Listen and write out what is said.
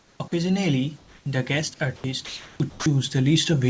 Occasionally, the guest artist would choose the list of videos